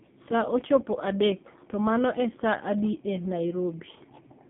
Sa ochopo adek, to mano e sa adi e Nairobi